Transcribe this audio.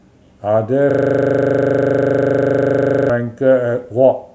are there Frankel Walk